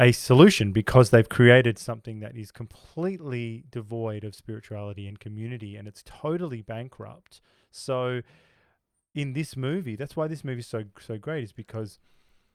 a solution because they've created something that is completely devoid of spirituality and community and it's totally bankrupt. So, in this movie, that's why this movie is so, so great, is because